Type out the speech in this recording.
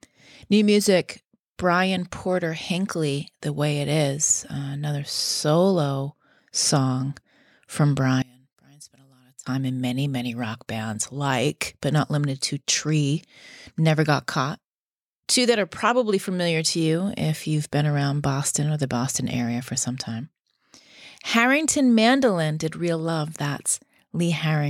New music, Bryan Porter Hinkley, The Way It Is, uh, another solo song from Bryan. Bryan spent a lot of time in many, many rock bands, like, but not limited to Tree, Never Got Caught. Two that are probably familiar to you if you've been around Boston or the Boston area for some time. Harrington Mandolyn did Real Love. That's Lee